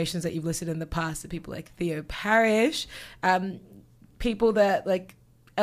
that you've listed in the past, the people like Theo Parrish, um, people that like